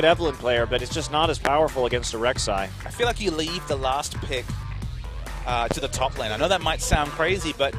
Evelynn player, but it's just not as powerful against a Rek'Sai. I feel like you leave the last pick uh, to the top lane. I know that might sound crazy, but